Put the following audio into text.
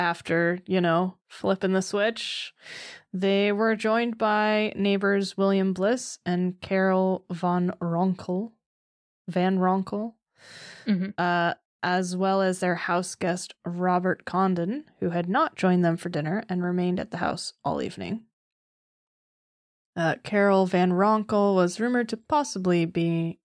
after, you know, flipping the switch. They were joined by neighbors William Bliss and Carol von Ronkel, Van Ronkel, mm-hmm. uh, as well as their house guest Robert Condon, who had not joined them for dinner and remained at the house all evening. Uh, Carol Van Ronkel was rumored to possibly be